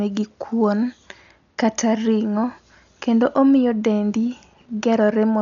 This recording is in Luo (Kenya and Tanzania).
gi kuon kata ringo kendo omiyo dendi gerore